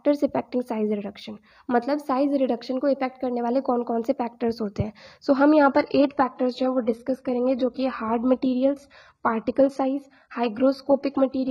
factors affecting size reduction मतलब size reduction को affect करने वाले कौन कौन से फैक्टर्स होते हैं सो so, हम यहाँ पर एट फैक्टर्स जो है वो डिस्कस करेंगे जो कि hard materials particle size hygroscopic materials